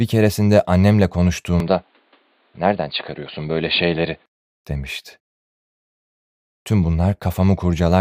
Bir keresinde annemle konuştuğumda "Nereden çıkarıyorsun böyle şeyleri?" demişti. Tüm bunlar kafamı kurcalarken